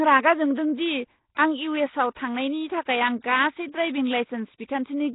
रागा जोंदों दि आं इउ. एस. आव थांनायनि थाखाय आं गासै ड्राइभिं लाइसेन्स बिखान्थिनि